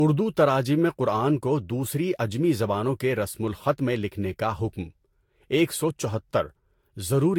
اردو تراجم قرآن کو دوسری عجمی زبانوں کے رسم الخط میں لکھنے کا حکم؛ ایک سو چوہتر: ضروریات